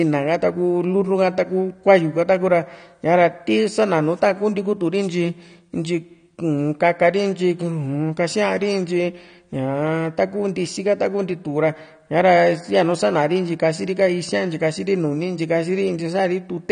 tina ka taku lurru ha taku kua´yu ha taku ra ña´ra ti sana nùù ta´an kunti kutu ri nityi ntyi kaka ri ntyi uum ntyi kasi´ri ntyi ñaa taku ntisi ka taku ntitu ra ña´ra yanu sana ri ntyi kasii ri ka isiaa ntyi kasi ri nuni ntyi kasi ri ntyi sa´ri tuteri